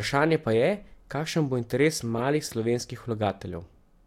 Vprašanje pa je, kakšen bo interes malih slovenskih vlagateljev.